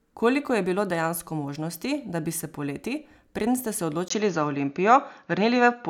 Koliko je bilo dejansko možnosti, da bi se poleti, preden ste se odločili za Olimpijo, vrnili v